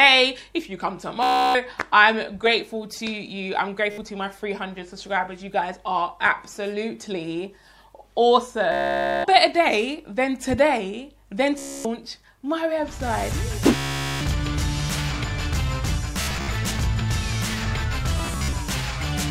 today, if you come tomorrow, I'm grateful to you. I'm grateful to my 300 subscribers. You guys are absolutely awesome. better day than today than launch my website?